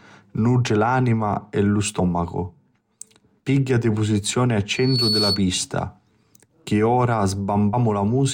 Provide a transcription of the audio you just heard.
nutri l'anima e lu stu stòmmacu. Pigghiati pusizioni a centru di la pista cho ora sbampamu la